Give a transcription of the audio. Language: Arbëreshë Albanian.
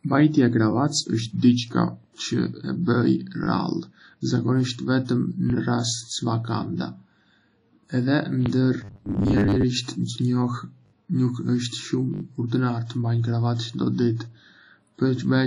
Mbajtja e kravatës është diçka që e bëj rrallë, zakonisht vetëm në raste të veçanta. Edhe ndër njerëzit që njoh, nuk është shumë urdënar të mbajnë kravatë çdo ditë, përveçse